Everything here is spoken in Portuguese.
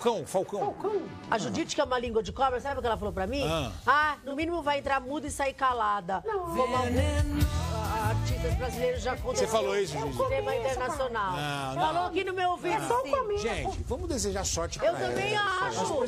Falcão, Falcão. Falcão. A Judite, que é uma língua de cobra, sabe o que ela falou pra mim? Ah, ah no mínimo vai entrar muda e sair calada. Não. Como... Veneno artistas brasileiros já condenaram. Você falou isso, Gigi? Cinema internacional. Não, não. Falou aqui no meu ouvido. É só o caminho. Né? Gente, vamos desejar sorte pra eu ela. Eu também acho. Nós